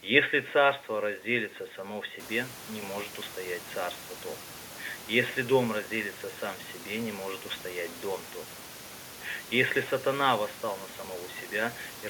Если царство разделится само в себе, не может устоять царство то. Если дом разделится сам в себе, не может устоять дом тот. Если сатана восстал на самого себя и